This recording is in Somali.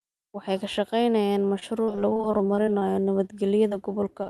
Waxay ka shaqaynayaan mashruuc lagu horumarinayo nabadgelyada gobolka.